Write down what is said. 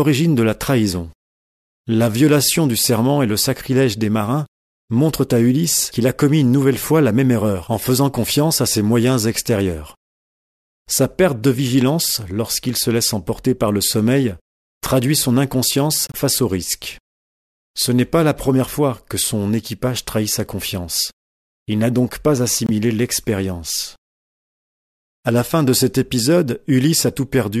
l'origine de la trahison. La violation du serment et le sacrilège des marins montrent à Ulysse qu'il a commis une nouvelle fois la même erreur en faisant confiance à ses moyens extérieurs. Sa perte de vigilance lorsqu'il se laisse emporter par le sommeil traduit son inconscience face au risque. Ce n'est pas la première fois que son équipage trahit sa confiance. Il n'a donc pas assimilé l'expérience. À la fin de cet épisode, Ulysse a tout perdu